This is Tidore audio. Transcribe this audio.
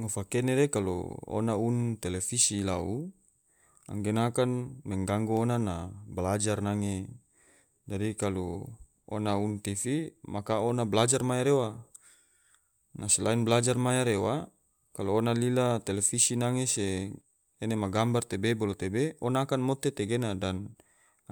Ngofa kene re kalu ona un televisi lau anggena akan mengganggu ona na balajar nange, dadi kalu ona uni tivi ona balajar maya rewa, selain balajar maya rewa, kalu ona lila televisi nange se ene ma gambar tebe bolo tebe ona akan mote tegena dan